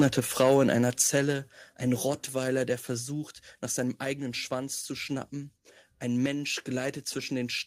Frau in einer Zelle, ein Rottweiler, der versucht, nach seinem eigenen Schwanz zu schnappen, ein Mensch gleitet zwischen den